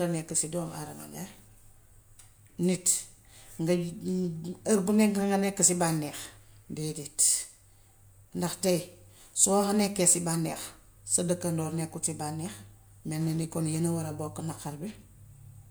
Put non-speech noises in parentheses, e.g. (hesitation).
nekk si doomu aadama njaay nit nga (hesitation) heure bu nekk nga nekk si bànneex. Déedéet. Ndax tay, soo nekkee si bànneex, sa dëkkandoo nekkul si bànneex. Mel ne ni kon yeen a war a bokk naqar bi.